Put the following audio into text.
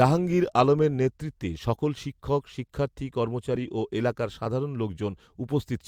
জাহাঙ্গীর আলমের নেতেৃত্বে সকল শিক্ষক, শিক্ষার্থী, কর্মচারী ও এলাকার সাধারণ লোকজন উপস্থিত